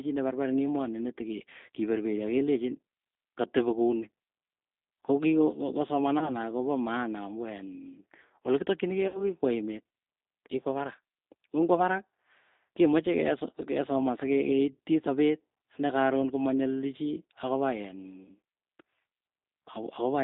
chii neperper ing emoni, neteke kiperperi akelechin katepi kuni. Kokiko somanana kopo maana amu en olekitokchinikei kikwo emet. Kikwo parak, ko kkingwa parak kemeche keso kesoman sikeitchii sopet ne karon komanyalili chii akopa iin, akopo